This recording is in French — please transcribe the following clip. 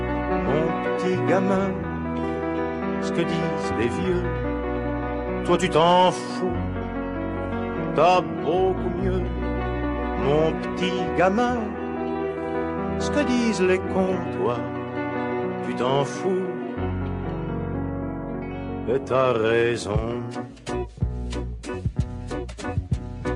Mon petit gamin, ce que disent les vieux. Toi tu t'en fous, t'as beaucoup mieux, mon petit gamin. Ce que disent les cons, toi, tu t'en fous. Et t'as raison.